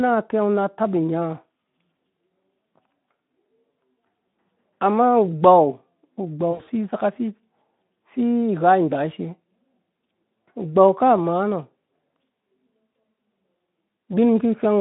anang kɛ ngo naku tabu nyangɔ amma ugbauugbau si saka si ghs gbashe ugbau kammaa nɔ ubin ki wheng